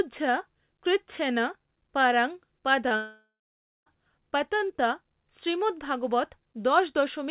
কৃচ্ছ্রেণ পরং পদং পতন্ত্য শ্রীমদভাগবত দশ দশমিক